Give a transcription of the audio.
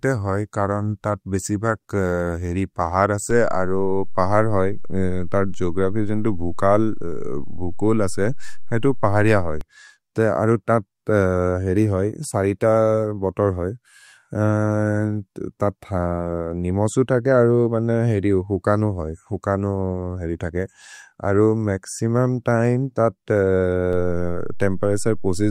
है करन् तत् बेसिबक् हेरि पहर् असे, अरो पहर् है। तत् गेओग्रफिच् जेन्तु भुकल् असे, हेतु पहरिअ है, ते अरु तत् हेरि है, सरित बोतर् है, तत् निमसु थके। अरो हेरि हुकनो है, हुकनो हेरि थके, अरो मक्सिमुम् तिमे, तत् तेम्पेरतुरे पछ्हिस्